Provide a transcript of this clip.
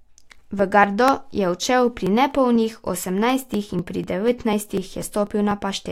V gardo je odšel pri nepolnih osemnajstih in pri devetnajstih je stopil na pašteto.